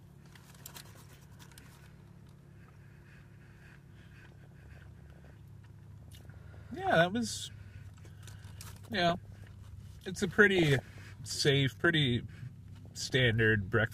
yeah, that was, yeah, it's a pretty safe, pretty standard breakfast